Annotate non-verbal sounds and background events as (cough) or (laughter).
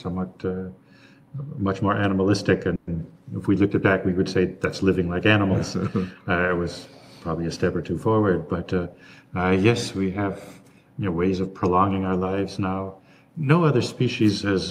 somewhat uh, much more animalistic, and if we looked at back, we would say that's living like animals. (laughs) uh, it was probably a step or two forward. But uh, uh, yes, we have you know, ways of prolonging our lives now. No other species has